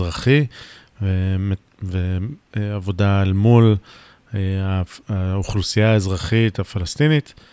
האזרחי, ועבודה uh, uh, אל מול uh, האוכלוסייה האזרחית הפלסטינית.